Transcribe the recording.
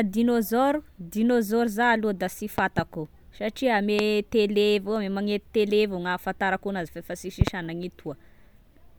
dinôzôro: dinôzôro za aloha da sy fatako satria ame télé avao; magnety télé avao gny afantarako anazy f'efa sisy e sanagny etoa